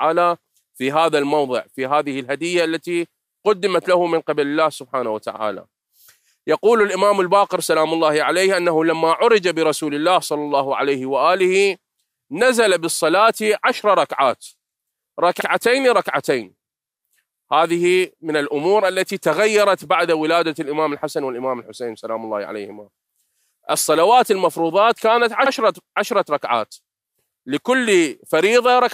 وتعالى في هذا الموضع في هذه الهدية التي قدمت له من قبل الله سبحانه وتعالى يقول الإمام الباقر سلام الله عليه أنه لما عرج برسول الله صلى الله عليه وآله نزل بالصلاة عشر ركعات ركعتين ركعتين هذه من الأمور التي تغيرت بعد ولادة الإمام الحسن والإمام الحسين سلام الله عليهما الصلوات المفروضات كانت عشرة, عشرة ركعات لكل فريضة